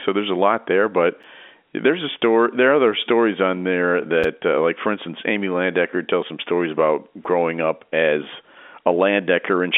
so there's a lot there. But there's a story. There are other stories on there that, uh, like for instance, Amy Landecker tells some stories about growing up as a Landecker in